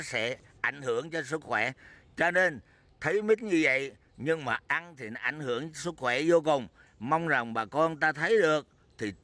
sẽ ảnh hưởng cho sức khỏe cho nên thấy mít như vậy nhưng mà ăn thì nó ảnh hưởng sức khỏe vô cùng mong rằng bà con ta thấy được thì